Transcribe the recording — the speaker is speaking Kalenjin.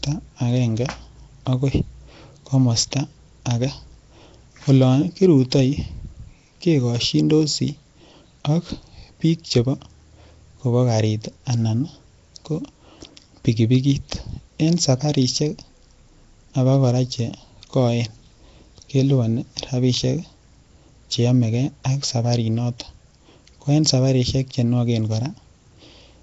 akenge akoi komosto akee, olon kirutoi kekoshindosi ak biik chebo karit anan ko pikipikit en saparishek abakora chekoen keliboni rabishek cheyomeke ak sabarinoton, ko en sabarishek chenwoken kora